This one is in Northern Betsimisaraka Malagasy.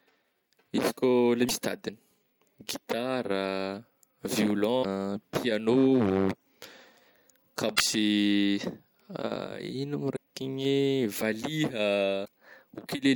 izy kô le misy tadigny, gitara, violôgna, piagnô, kabôsy, ino mo raiky igny eh valiha, ukulélé.